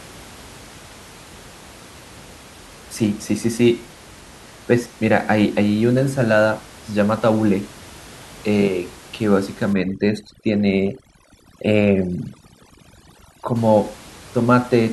Sí, sí, sí, sí. Pues mira, hay, hay una ensalada, se llama tabule, eh, que básicamente esto tiene em, como tomate,